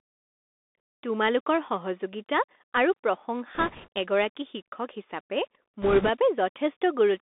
তোমালোকৰ সহযোগিতা আৰু প্ৰশংসা এগৰাকী শিক্ষক হিচাপে মোৰ বাবে যথেষ্ট